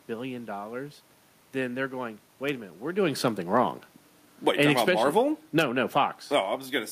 billion dollars, then they're going, wait a minute, we're doing something wrong. What, you talking about Marvel? No, no, Fox. Oh, I was going to